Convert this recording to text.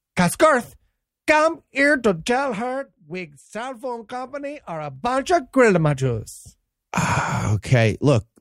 Kaskarth, come here to tell her we cell phone company are a bunch of grillamajos. Ah, okay, look,